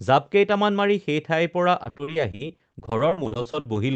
জাপ কেইটামান মাৰি সেই ঠাইৰ পৰা আঁতৰি আহি ঘৰৰ মূধচত বহিল